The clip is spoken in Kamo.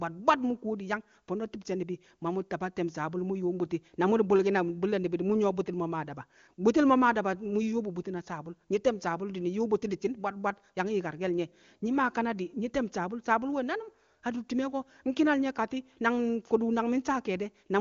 bwad bwad. Mu̱ kuwo di̱ yang, fo̱no̱ ti̱bshẹ ni̱bi̱ ma mu̱ taba te̱m sabul mu̱ yu̱u̱m bu̱ti̱. Na mu̱ di̱ bu̱lki̱n a bu̱lle̱ ni̱bi̱ di̱ mu̱ nyu̱wo̱ bu̱lle̱ mo̱ maa daba, bu̱ti̱l mo̱ maa daba mu̱ nƴu̱u̱ bu̱ bu̱ti̱l mo̱ na sabu̱l. Nyi̱ te̱m sabul di̱ nyi̱ yu̱u̱ bu̱ti̱ di̱shi̱n bwad bwad yang yi̱karke̱l nye̱. Nyi̱ maa kanadi̱ nyi̱ te̱m sabul, sabul we̱ nanu̱m adur ti̱me̱ ko̱, nki̱nal nyẹ kati̱, nang ko̱du̱ nang mi̱ nsaa ke̱e̱di̱ e̱, na